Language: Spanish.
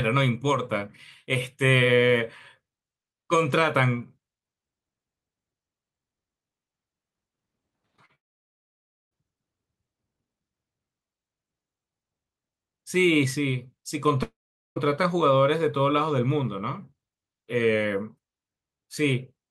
¿no? Importan. Este, contratan, sí, sí, sí, contratan, contratan jugadores de todos lados del mundo, ¿no? Sí,